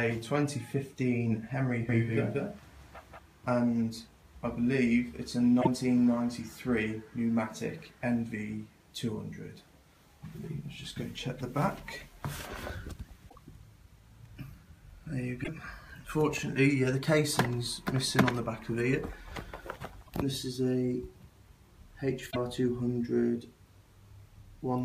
a 2015 Henry Hoover and I believe it's a 1993 Numatic NV200. Let's just go check the back. There you go. Unfortunately, yeah, the casing's missing on the back of here. This is a HVR 200 one